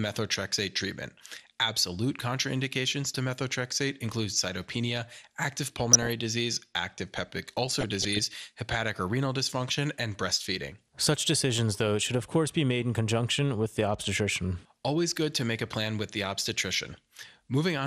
methotrexate treatment. Absolute contraindications to methotrexate include cytopenia, active pulmonary disease, active peptic ulcer disease, hepatic or renal dysfunction, and breastfeeding. Such decisions, though, should of course be made in conjunction with the obstetrician. Always good to make a plan with the obstetrician. Moving on